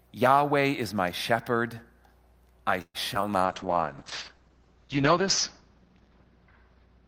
Yahweh is my shepherd, I shall not want. Do you know this?